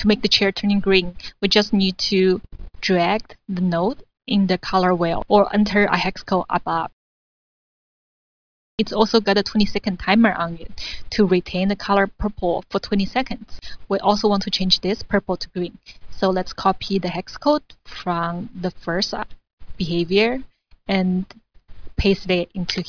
to make the chair turning green, we just need to drag the node in the color wheel or enter a hex code above. It's also got a 20 second timer on it to retain the color purple for 20 seconds. We also want to change this purple to green. So let's copy the hex code from the first uh, behavior and paste it into